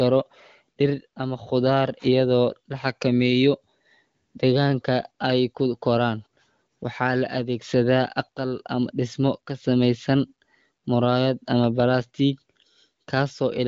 karo dir ama qudhaar iyo deganka ee ku keran waxaa la adhegsaada aqal ama dismo kasamesan murayaad kas oo